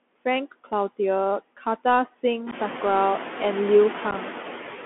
Frank Cloutier Kartar Singh Thakral and Liu Kang